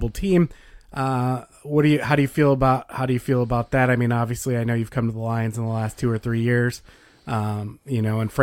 team. Uh, what do you, how do you feel about, how do you feel about that? I mean, obviously I know you've come to the Lions in the last two or three years, um, you know, and